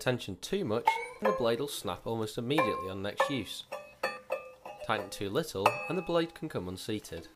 tension too much, then the blade will snap almost immediately on next use. Tighten too little and the blade can come unseated.